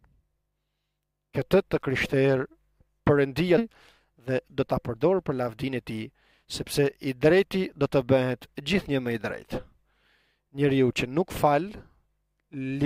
Këtë të kryshter përëndia dhe dhe të apërdor për lavdin e ti, sepse i drejti dhe të bëhet gjithë një me i drejtë. Njëri u që nuk falë,